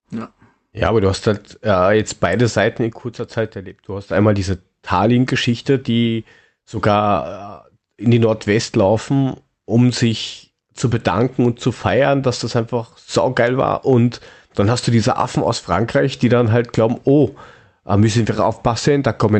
Ja. Ja, aber du hast halt äh, jetzt beide Seiten in kurzer Zeit erlebt. Du hast einmal diese Tallinn-Geschichte, die sogar äh, in die Nordwest laufen, um sich zu bedanken und zu feiern, dass das einfach saugeil war. Und dann hast du diese Affen aus Frankreich, die dann halt glauben, oh, äh, müssen wir aufpassen, da kommen